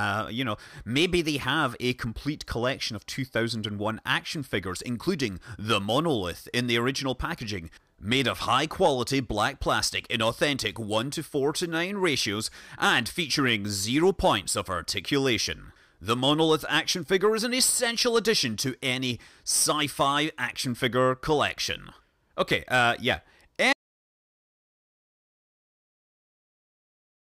Uh, you know, maybe they have a complete collection of 2001 action figures, including the monolith in the original packaging, made of high quality black plastic in authentic 1 to 4 to 9 ratios and featuring zero points of articulation. The Monolith action figure is an essential addition to any sci fi action figure collection. Okay, uh, yeah.